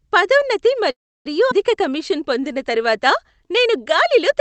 పదోన్నతి మరియు అధిక కమిషన్ పొందిన తరువాత, నేను గాలిలో